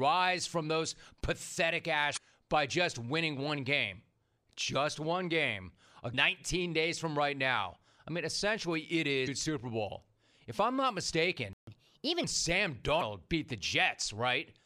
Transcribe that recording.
rise from those pathetic ashes by just winning one game. Just one game. A 19 days from right now. I mean, essentially, it is dude's Super Bowl if I'm not mistaken, even Sam Darnold beat the Jets, right?